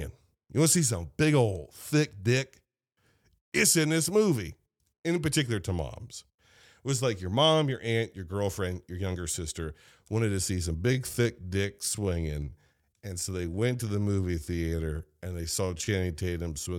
You want to see some big old thick dick? It's in this movie in particular to moms. It was like your mom, your aunt, your girlfriend, your younger sister wanted to see some big, thick dick swinging. And so they went to the movie theater and they saw Channing Tatum swinging